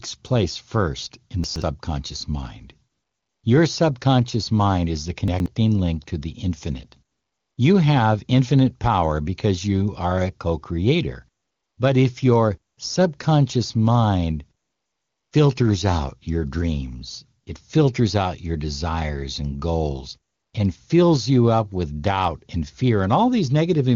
place first in the subconscious mind. Your subconscious mind is the connecting link to the infinite. You have infinite power because you are a co creator. But if your subconscious mind filters out your dreams, it filters out your desires and goals, and fills you up with doubt and fear and all these negative